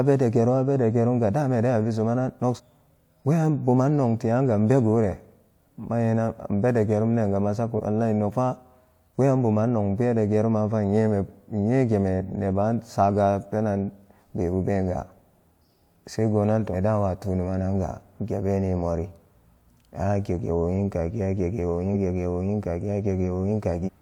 Abede gerum abede gerum se neden a visu manan nog weyan buman nok teranga mbe gore ma nyenan nbede gerum den ga ma sakun wallahi nogfa weyan buman nok be de geruman nyen ge nebaan saga pen an bebeu beenga se gonan toh nedaan wa tunumanan ga gebene mori an agege wo nyen kagi agegewo agegewon yin kagi agege wo nyinkagi